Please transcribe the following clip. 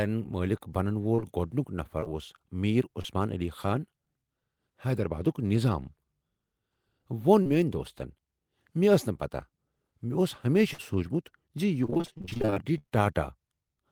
لائنک مٲلک بنن وول گۄڈنیک نفر اوس میر عثمان علی خان، حیدرآبادک نظام؟" وۄن میٲنۍ دوستن۔" مےٚ ٲس نہٕ پتا ۔ مےٚ اوس ہمیشہٕ سوٗنٛچمت ز یہ اوس جے۔ آر۔ ڈی۔ ٹاٹا